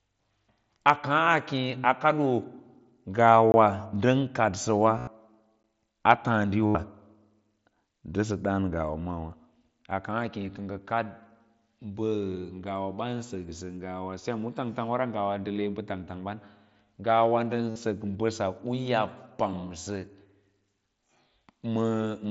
a ka akee a kadoo ngau ndan kadsawa a taadiwa ndasa daan ngawa maawa a ka akee ka nga kad mba u ban saka ngawawa sem u tangtang wara ngana nfda le mba tangtang bam, ngawa nda sak mbasa u yab pamsa maa